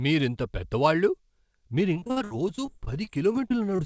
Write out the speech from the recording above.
మీరింత పెద్దవాళ్ళు, మీరింకా రోజూ పది కిలోమీటర్లు